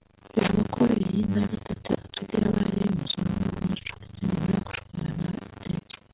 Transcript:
Bivugwa ko iyi nda ya Gatatu atwite yaba ari iy’umuzungu bacuditse nyuma yo gushwana na Radio